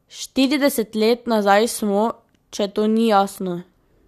Štirideset let nazaj smo, če to ni jasno.